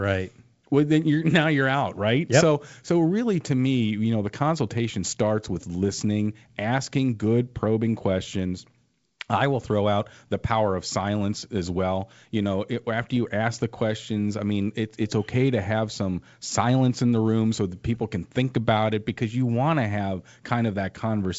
Right well then you're now you're out right yep. so so really to me you know the consultation starts with listening asking good probing questions I will throw out the power of silence as well. You know, it, after you ask the questions, I mean, it, it's okay to have some silence in the room so that people can think about it because you want to have kind of that conversation